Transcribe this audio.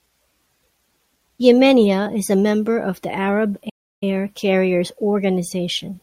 Yemenia is a member of the Arab Air Carriers Organization.